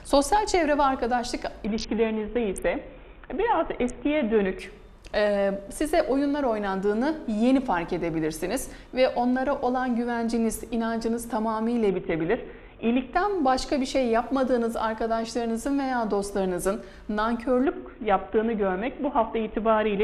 Sosyal çevre ve arkadaşlık ilişkilerinizde ise biraz eskiye dönük ee, size oyunlar oynandığını yeni fark edebilirsiniz ve onlara olan güvenciniz, inancınız tamamıyla bitebilir. İyilikten başka bir şey yapmadığınız arkadaşlarınızın veya dostlarınızın nankörlük yaptığını görmek bu hafta itibariyle